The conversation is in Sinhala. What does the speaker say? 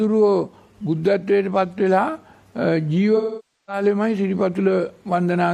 බුද්ධත්වයට පත් වෙලා ජීවමාන කාලෙමයි සිරිපතුල වන්දනා